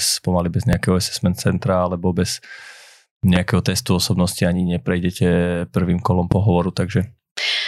bez, pomaly bez nejakého assessment centra, alebo bez nejakého testu osobnosti ani neprejdete prvým kolom pohovoru, takže